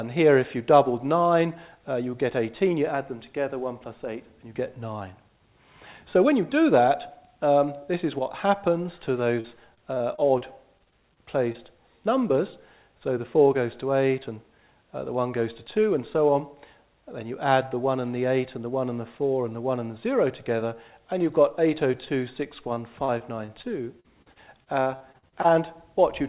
and here if you doubled 9, uh, you get 18, you add them together, 1 plus 8, and you get 9. So when you do that, um, this is what happens to those uh, odd placed numbers. So the 4 goes to 8, and uh, the 1 goes to 2, and so on. And then you add the 1 and the 8, and the 1 and the 4, and the 1 and the 0 together, and you've got 80261592. Uh, and what you